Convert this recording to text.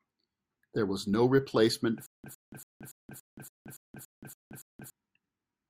There was no replacement